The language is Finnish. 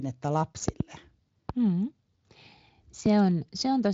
painetta lapsille? Mm. Se on, se on tosi